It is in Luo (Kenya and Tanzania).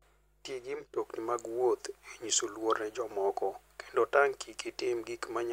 Ti gi mtokni mag wuoth e nyiso luor ne jomoko, kendo tang' kik itim gik manyalo